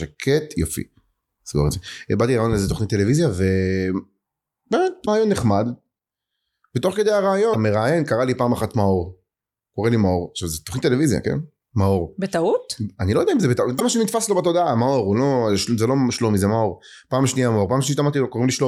שקט, יופי, סגור את זה. באתי לראיון לאיזה תוכנית טלוויזיה, ו... באמת, רעיון נחמד. ותוך כדי הרעיון, המראיין קרא לי פעם אחת מאור. קורא לי מאור. עכשיו, זו תוכנית טלוויזיה, כן? מאור. בטעות? אני לא יודע אם זה בטעות, מה שנתפס לו בתודעה, מאור, לא, זה לא שלומי, זה מאור. פעם שנייה מאור, פעם שנייה אמרתי לו, קוראים לי שלומי.